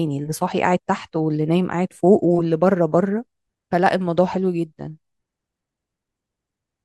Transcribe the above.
اللي صاحي قاعد تحت واللي نايم قاعد فوق واللي بره بره فلا الموضوع حلو جدا